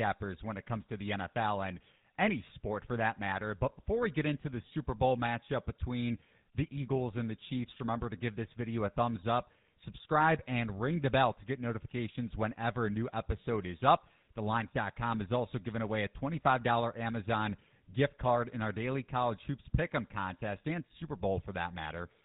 handicappers when it comes to the NFL and any sport for that matter. But before we get into the Super Bowl matchup between the Eagles and the Chiefs, remember to give this video a thumbs up, subscribe, and ring the bell to get notifications whenever a new episode is up. TheLines.com is also giving away a $25 Amazon gift card in our daily college hoops pick'em contest and Super Bowl for that matter.